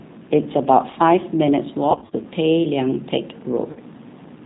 it's about five minutes' walk to Tay Lian Teck Road